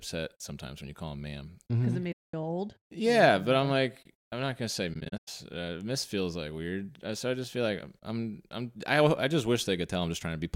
upset sometimes when you call them ma'am. Mm-hmm. Because mm-hmm. it made feel old. Yeah. But I'm like, I'm not gonna say miss. Uh, miss feels like weird. Uh, so I just feel like I'm, I'm, I, I just wish they could tell I'm just trying to be